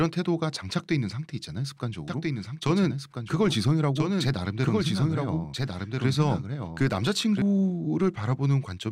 이런 태도가 장착되어 있는 상태 있잖아요. 습관적으로. 저는 그걸 지성이라고 제 나름대로는 생각을 해요. 그래서 그 남자친구를 바라보는 관점이